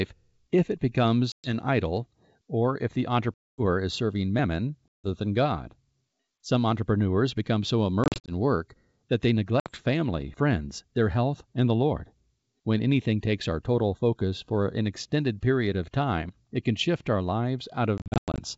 if it becomes an idol or if the entrepreneur is serving mammon rather than God. Some entrepreneurs become so immersed in work that they neglect family, friends, their health, and the Lord. When anything takes our total focus for an extended period of time, it can shift our lives out of balance.